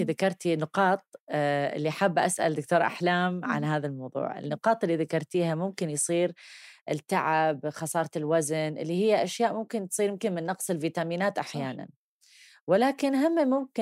ذكرتي نقاط آه، اللي حابه اسال دكتور احلام عن هذا الموضوع النقاط اللي ذكرتيها ممكن يصير التعب خساره الوزن اللي هي اشياء ممكن تصير يمكن من نقص الفيتامينات احيانا ولكن هم ممكن